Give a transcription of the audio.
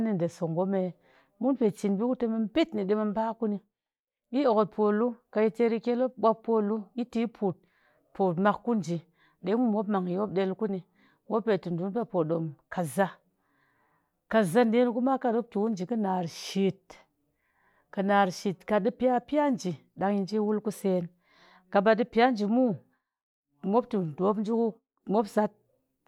ɗe sogom hee mun pe cin ɓii kutɨ mu ɓetni ɗii mu bakuni, yi okot poolu kat yi ter yi kyel mop ɓwap poolu yitayi put pomak ku njii ɗɛeng mu mop mangyi mop ɗelkuni mop tɨ mop kɨ ɗom kaza kaza ḏeni at mop ki kunjii kinar shit kinar shit kat ɗii piya piya njii dang yi nji wul kuseen katba ɗii piya njii muw ɓi mop tɨ mop njiku mopsat